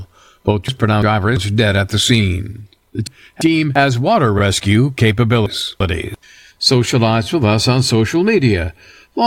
Both drivers pronounced dead at the scene. The team has water rescue capabilities. Socialize with us on social media.